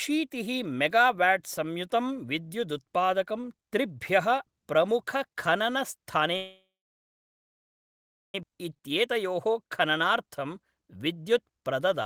अशीतिः मेगाव्याट्संयुतं विद्युदुत्पादकं त्रिभ्यः प्रमुखखननस्थानेभ्यः इत्येतयोः खननार्थं विद्युत् प्रददाति।